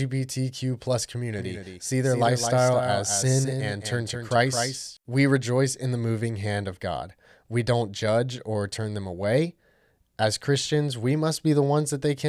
LGBTQ plus community see their lifestyle as sin and turn to Christ, we rejoice in the moving hand of God. We don't judge or turn them away. As Christians, we must be the ones that they can